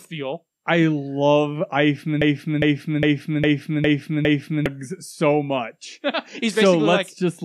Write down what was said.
fuel." I love Eifman's drugs so much. He's basically so let's like, just